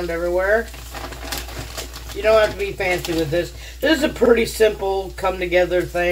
everywhere. You don't have to be fancy with this. This is a pretty simple come together thing.